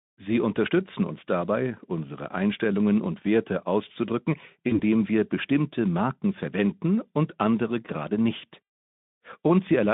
Sie unterstützen uns dabei, unsere Einstellungen und Werte auszudrücken, indem wir bestimmte Marken verwenden und andere gerade nicht. Und sie